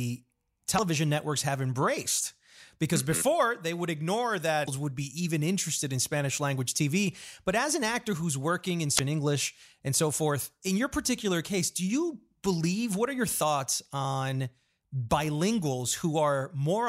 television networks have embraced. Because mm-hmm. before they would ignore that would be even interested in Spanish language TV. But as an actor who's working in and English and so forth, in your particular case, do you believe, what are your thoughts on bilinguals who are more